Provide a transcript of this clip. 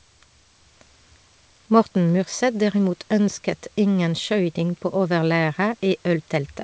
Morten Myrseth derimot, ønsket ingen skøyting på overlæret i ølteltet.